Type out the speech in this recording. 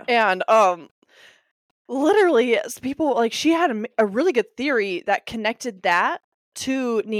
And um literally yes, people like she had a, a really good theory that connected that to